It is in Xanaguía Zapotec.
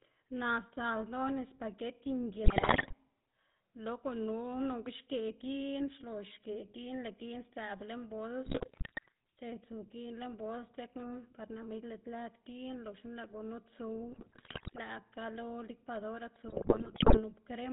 naꞌ sdzaꞌl ldoná espagueti ngë lo gunu nonga xgeꞌ giꞌn, xlox xgeꞌ giꞌn lëꞌ giꞌn sdzëꞌb lën bols, stse tsu giꞌn lën bols dzekna par nëꞌma ilit lëd giꞌn loxna lëꞌ gunu tsuꞌw lëꞌkga lo licuadora tsuw gunu tsu nup crema